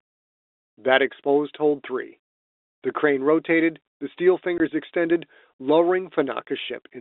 That exposed hold three. The crane rotated, the steel fingers extended, lowering Fanaka's ship